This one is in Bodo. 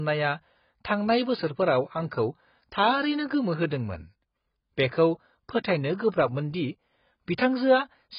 थांनाय बोसोरफोराव आंखौ थारैनो गोमोहोदोंमोन; बेखौ फोथायनो गोब्राबमोन दि बिथांजोआ